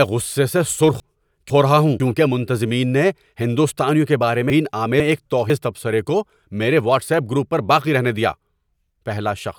غصے سے سرخ ہو رہا ہوں کیونکہ منتظمین نے ہندوستانیوں کے بارے میں ایک توہین آمیز تبصرے کو میرے واٹس ایپ گروپ پر باقی رہنے دیا۔ (پہلا